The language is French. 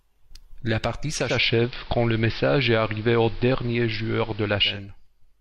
La partie s'achève quand le message est arrivé au dernier joueur de la chaîne.